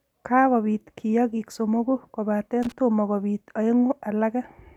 Kagobiit kiyagiik somoku kobate tomo kobiit aeng'u alake.